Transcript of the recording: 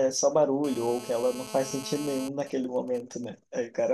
é só barulho, ou que ela não faz sentido nenhum naquele momento, né? Aí o cara